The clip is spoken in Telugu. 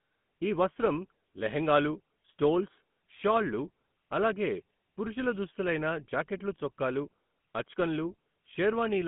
ఈ వస్త్రం లెహెంగాలు, స్టోల్స్, షాల్ళు, అలాగే పురుషుల దుస్తులైన జాకెట్లుచొక్కాలు, అచ్కన్లు, షెర్వానీల